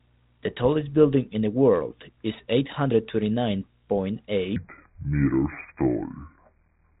The tallest building in the world is eight hundred twenty nine point eight meters tall.